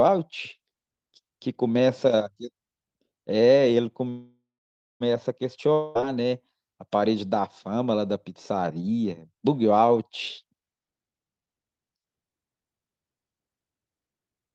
Out, que começa, é, ele começa a questionar, né, a parede da fama lá da pizzaria, Bug Out.